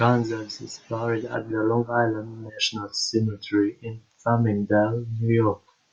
Gonsalves is buried at the Long Island National Cemetery in Farmingdale, New York.